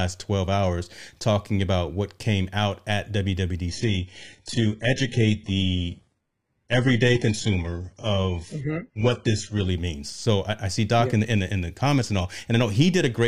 last twelve hours talking about what came out at WWDC to educate the everyday consumer of mm-hmm. what this really means. So I, I see Doc yeah. in, the, in, the, in the comments and all, and I know he did a great